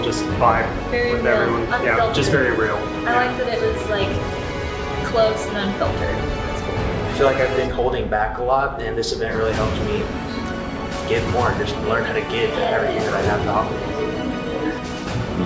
just vibe very with real. everyone. Unfiltered. Yeah, just very real. I yeah. like that it was like close and unfiltered. I feel like I've been holding back a lot and this event really helped me give more, just learn how to give everything that I have to offer. We